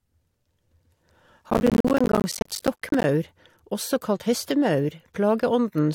Har du noen gang sett stokkmaur, også kalt hestemaur, plageånden